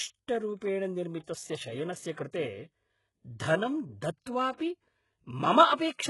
विशिष्टरूपेण निर्मितस्य शयनस्य कृते धनं दत्त्वापि मम